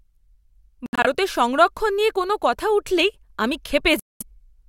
ভারতে সংরক্ষণ নিয়ে কোনও কথা উঠলেই আমি ক্ষেপে